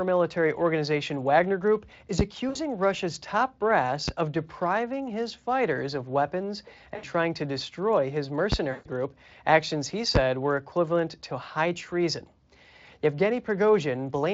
paramilitary organization Wagner Group is accusing Russia's top brass of depriving his fighters of weapons and trying to destroy his mercenary group, actions he said were equivalent to high treason. Yevgeny Prigozhin blamed